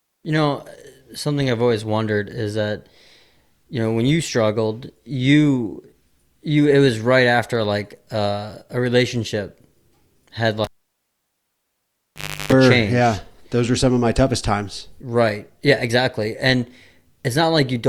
You know, something I've always wondered is that, you know, when you struggled, you, you, it was right after like uh, a relationship had like were, changed. Yeah, those were some of my toughest times. Right. Yeah. Exactly. And it's not like you